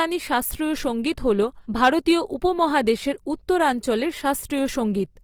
শাস্ত্রীয় সঙ্গীত হল ভারতীয় উপমহাদেশের উত্তরাঞ্চলের শাস্ত্রীয় সঙ্গীত।